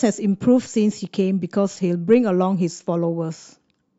has improved since he came because he'll bring along his followers